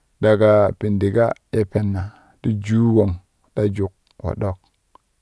daga pindiga ye penna ti zoo won ta juk wo dok